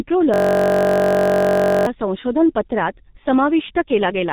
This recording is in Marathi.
कंट्रोलर संशोधन पत्रात समाविष्ट केला गेला.